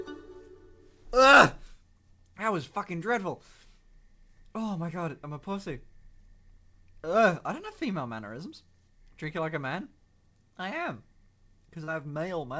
Ugh! That was fucking dreadful. Oh my god, I'm a pussy. Ugh, I don't have female mannerisms. Drink it like a man. I am because I have male